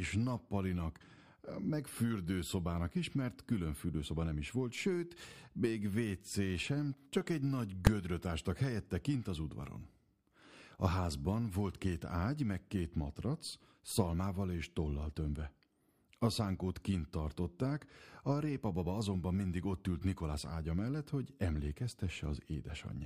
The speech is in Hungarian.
nappalinak, meg fürdőszobának is, mert külön fürdőszoba nem is volt, sőt, még WC sem, csak egy nagy gödröt ástak helyette kint az udvaron. A házban volt két ágy, meg két matrac, szalmával és tollal tömve. A szánkót kint tartották, a répababa azonban mindig ott ült Nikolász ágya mellett, hogy emlékeztesse az édesanyjára.